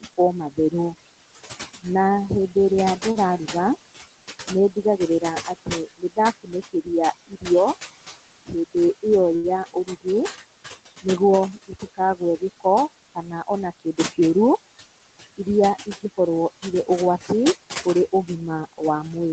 matheru. Na hĩndĩ ĩrĩa ndĩraruga, nĩndigagĩrĩra atĩ nĩndakunĩkĩria irio, hĩndĩ ĩyo ya ũrugi nĩguo itikagwe gĩko kana ona kĩndũ kĩũru, iria ingĩkorwo irĩ ũgwati kũrĩ ũgima wa mwĩrĩ.